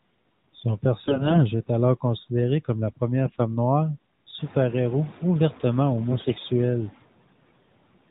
Son personnage est alors considéré comme la première femme noire super-héro ouvertement homosexuelle.